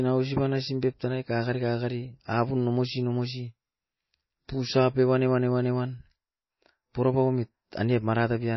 na ausipanai sim pep tanai kakari, kakari apun nomosi nomosi, pusap e wan ne, wan ne, wan purapaumit aniap marata pianan.